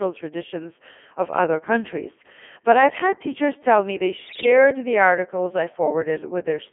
traditions of other countries. But I've had teachers tell me they shared the articles I forwarded with their